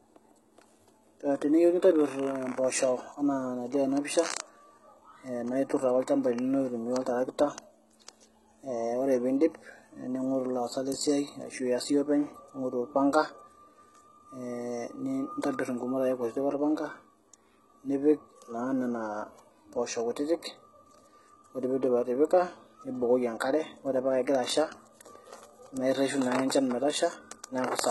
teniyieu nintobirr impoosho enaa enalio tena pisha ee naa iturr ake olchamba lino aitumia oltarakita ee ore piindip ning'oru ilaasak lesiai ashu ias iyie openy ning'oru orpanga ee nintobirr ingumot ake kutitik orpanga nipik naa nena pooshok kutitik ore piindip atipika nibukoki enkare ore paa kegira asha naa irreshu naa ake enchan metasha neeku